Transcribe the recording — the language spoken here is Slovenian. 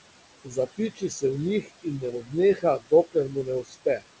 Zapiči se v njih in ne odneha, dokler mu ne uspe.